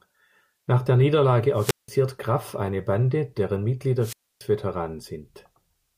Nach der Niederlage organisiert Graff eine Bande, deren Mitglieder Kriegsveteranen sind.